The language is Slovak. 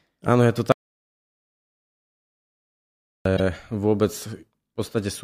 Áno, je to tak, ale vôbec v podstate sú